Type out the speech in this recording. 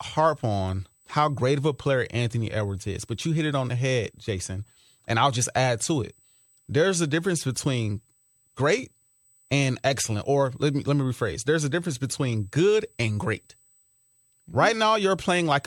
harp on how great of a player Anthony Edwards is, but you hit it on the head, Jason. And I'll just add to it. There's a difference between great and excellent. Or let me let me rephrase. There's a difference between good and great. Right now you're playing like